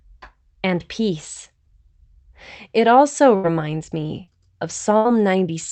and peace. It also reminds me of Psalm